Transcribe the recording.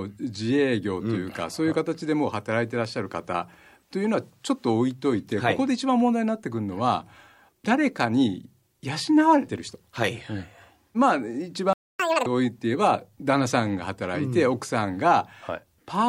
う自営業というか、うん、そういう形でもう働いてらっしゃる方というのはちょっと置いといて、はい、ここで一番問題になってくるのは誰かに養われてる人。はい、はいまあ一番世の中で多いって言えば旦那さんが働いて、うん、奥さんがパ